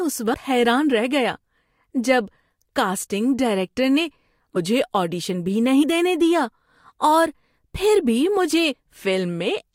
اس وقت حیران رہ گیا جب کاسٹنگ ڈائریکٹر نے مجھے آڈیشن بھی نہیں دینے دیا اور پھر بھی مجھے فلم میں